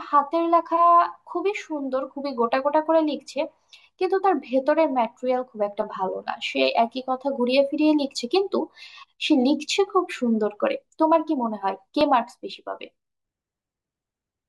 হাতের লেখা খুবই সুন্দর খুবই গোটা গোটা করে লিখছে কিন্তু তার ভেতরের ম্যাটেরিয়াল খুব একটা ভালো না সে একই কথা ঘুরিয়ে ফিরিয়ে লিখছে কিন্তু সে লিখছে খুব সুন্দর করে তোমার কি মনে হয় কে মার্কস বেশি পাবে